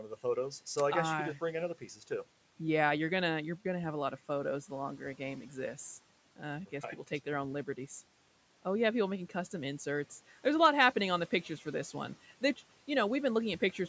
of the photos. So I guess uh, you could just uh, bring in other pieces too. Yeah, you're gonna you're gonna have a lot of photos the longer a game exists. Uh, I guess right. people take their own liberties. Oh yeah, people making custom inserts. There's a lot happening on the pictures for this one. That you know, we've been looking at pictures